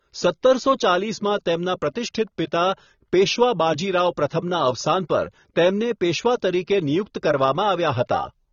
સત્તરસો ચાલિસમાં તેમના પ્રતિષ્ઠિત પિતા પેશવા બાજીરાવ પ્રથમનાં અવસાન પર તેમને પેશવા તરીકે નિયુક્ત કરવામાં આવ્યા હતા.